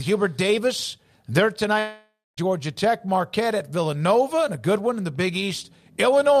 Hubert Davis. They're tonight Georgia Tech, Marquette at Villanova, and a good one in the Big East. Illinois